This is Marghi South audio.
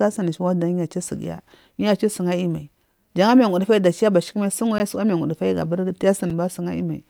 hara asini shuwa jan giya achu sagiya ya achu sua ayi mai jan amiri ngudafayu dachi taka junamu ayi sumur miya ngufuyu abiri kiya asini san tsu ayimal